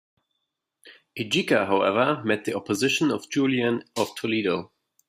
Egica, however, met the opposition of Julian of Toledo.